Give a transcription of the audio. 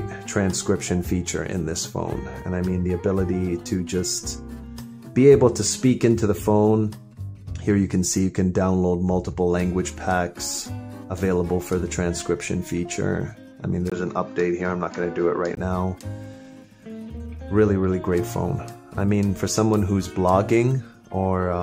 transcription feature in this phone. And I mean the ability to just be able to speak into the phone. Here you can see you can download multiple language packs available for the transcription feature. I mean, there's an update here. I'm not going to do it right now. Really, really great phone. I mean, for someone who's blogging or